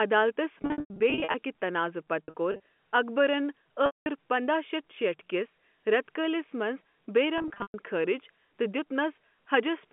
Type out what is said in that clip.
عدالتس منٛز بییہٕ أکہِ تنازعہ پتہٕ کوٚر اکبرن ٲخر پنداہ شتھ شیٹھ کِس رٮ۪تہٕ کٲلِس منٛز بیرم خان خٲرج تہٕ دیتنس حجس